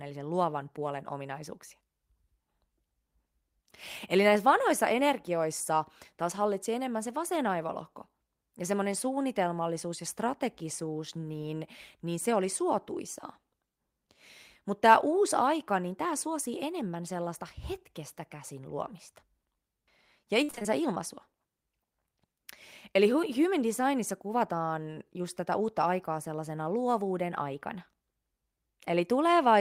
eli sen luovan puolen ominaisuuksia. Eli näissä vanhoissa energioissa taas hallitsi enemmän se vasen aivolohko. Ja semmoinen suunnitelmallisuus ja strategisuus, niin, niin se oli suotuisaa. Mutta tämä uusi aika, niin tämä suosii enemmän sellaista hetkestä käsin luomista. Ja itsensä ilmaisua. Eli human designissa kuvataan just tätä uutta aikaa sellaisena luovuuden aikana. Eli tulevaisuuden